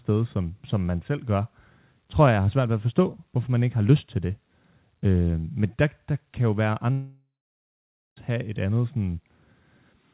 sted, som, som man selv gør, tror jeg, jeg har svært ved at forstå, hvorfor man ikke har lyst til det. Øh, men der, der kan jo være andre have et andet sådan,